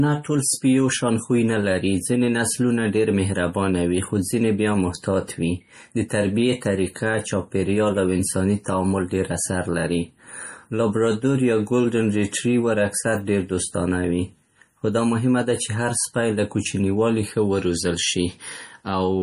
نه، ټول سپي یو شان خوی نه لري. ځینې نسلونه ډېر مهربانه وي، خو ځینې بیا محتاط وي. د تربيې طریقه، چاپېریال، او انساني تعامل ډېر اثر لري. لابرادور یا ګولډن ریټریور اکثر ډېر دوستانه وي. خو دا مهمه ده چې هر سپی له کوچنیوالي ښه وروزل شي او